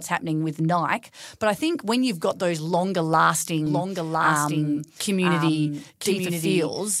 happening with Nike. But I think when you've got those longer lasting um, community deeper feels,